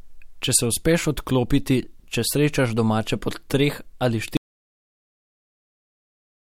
Če se uspeš odklopiti, če srečaš domače po treh ali štirih